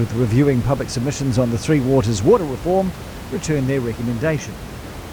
with reviewing public submissions on the Three Waters water reform return their recommendation.